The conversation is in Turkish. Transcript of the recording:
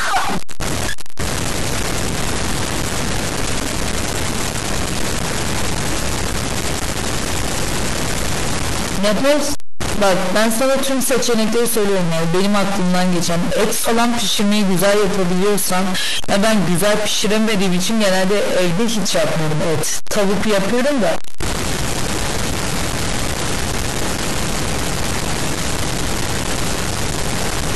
Ya da bak ben sana tüm seçenekleri söylüyorum yani benim aklımdan geçen et falan pişirmeyi güzel yapabiliyorsan ya ben güzel pişiremediğim için genelde evde hiç yapmıyorum et. Tavuk yapıyorum da